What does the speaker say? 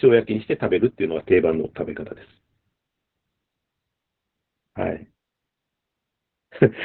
塩焼きにして食べるっていうのが定番の食べ方です。はい。